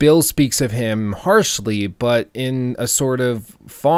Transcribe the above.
Bill speaks of him harshly, but in a sort of fond